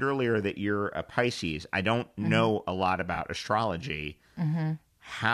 earlier that you're a Pisces. I don't mm-hmm. know a lot about astrology. Mm-hmm. How